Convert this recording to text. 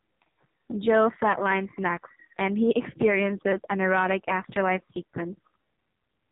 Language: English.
Joe flatlines next, and he experiences an erotic afterlife sequence.